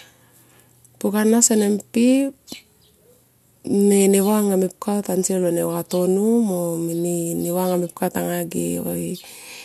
Pukana sene mpi. Neva nga mepka tansi lo ne vatano mo nava nga mepka tanga ge